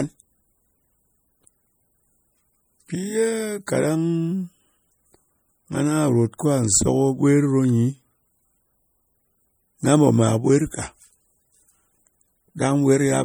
Mpì ye kaɗang nga ròt ko ngà se ko ɓwer ɗo nyi, nga pò mar kɨ ɓwer ka, ɗang ɓwer kɨ yal